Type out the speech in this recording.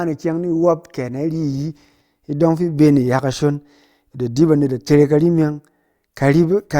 yin ikyɛng ni wɔp, kɛ nari ayi idɔng fi i bɛ ni iya kashon, da di banet da tere kari me yɔng. Kari-ba